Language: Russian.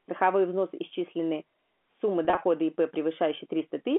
Страховые взносы исчислены с суммы дохода ИП, превышающей 300 тысяч